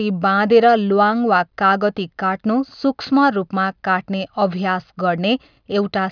बाँधेर ल्वाङ वा कागती काट्नु सूक्ष्म रूपमा काट्ने अभ्यास गर्ने एउटा